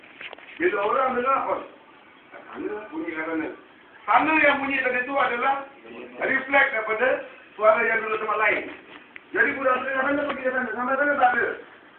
Bila orang dengar pun. Mana bunyi kat sana? Sana yang bunyi tadi tu adalah reflect daripada suara yang dulu tempat lain. Jadi budak sini akan pergi ke sana. Sampai sana tak ada.